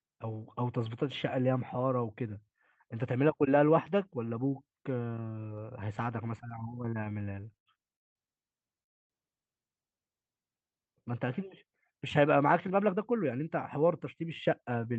او او تظبيطات الشقة اللي هي محارة وكده انت تعملها كلها لوحدك ولا ابوك آه، هيساعدك مثلا أو هو اللي يعملها لك ما انت اكيد مش مش هيبقى معاك المبلغ ده كله يعني انت حوار تشطيب الشقة بال